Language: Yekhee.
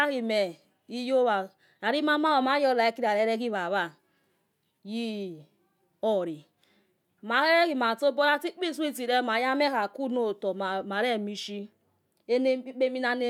okhakilameuyowa. mamahor ma. yo like yare, rehe baba. yi ole. malemakha tsobola. itsi kpo sweet le magamie akuno otors maromishi eni ekpeminala